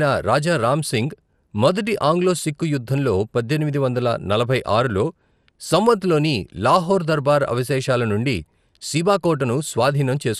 రాజా రామ్ సింగ్, మొదటి ఆంగ్లో సిక్కు యుద్ధంలో పద్దెనిమిది వందల నలభై ఆరులో సంవత్లోని లాహోర్ దర్బార్ అవశేషాల నుండి సిబా కోటను స్వాధీనం